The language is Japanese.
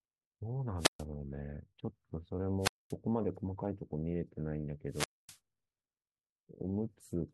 どうなろうね。ちょっとそれも、そこまで細かいとこ見れてないんだけおむつ